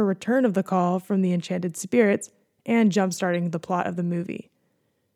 return of the call from the enchanted spirits and jumpstarting the plot of the movie.